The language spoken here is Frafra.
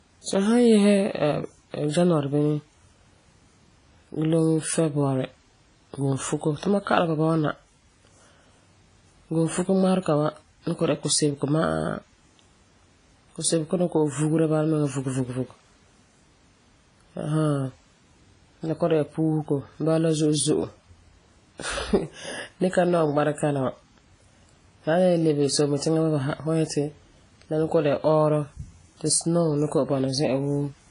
Tu san yese January bini, loŋe February, Gunfuko. Tumam kalam bɔba wa na, Gunfuko ŋmarega wa ni kɔ'ɔm dɛna la kusebego ma'a. Kusebego n ni vugera bala mia vuge vuge vuge. Ãn haa. Gee kɔ'ɔm dɛna puusego. Bala la zo'e zo'e ni ka nɔŋɛ ŋmarekana wa. Tu san le lebe Solemitiŋa bɔba sa, fu wan nyɛ ti la ni kɔ'ɔm dɛna la ɔɔrɔ ti snow ni kɔ'ɔm bɔna zi'an woo.